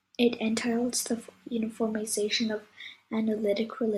It entails the uniformization of analytic